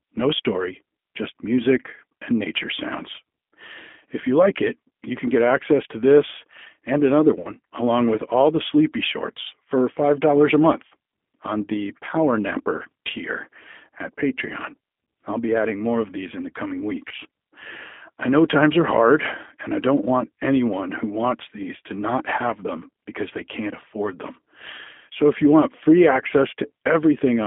No story, just music and nature sounds. If you like it, you can get access to this and another one, along with all the sleepy shorts, for $5 a month on the Power Napper tier at Patreon. I'll be adding more of these in the coming weeks. I know times are hard, and I don't want anyone who wants these to not have them because they can't afford them. So if you want free access to everything on